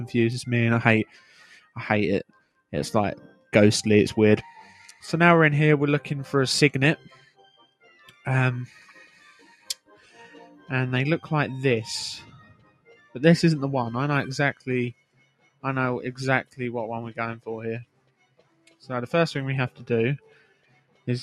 confuses me, and I hate, I hate it. It's like ghostly. It's weird. So now we're in here. We're looking for a signet, um, and they look like this. But this isn't the one. I know exactly. I know exactly what one we're going for here. So the first thing we have to do is